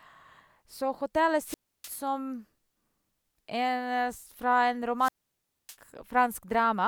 Så hotellet som en es fra en fransk drama.